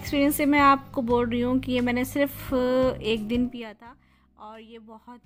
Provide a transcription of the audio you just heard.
experience से मैं आपको बोल रही हूँ कि ये मैंने सिर्फ एक दिन पिया था और ये बहुत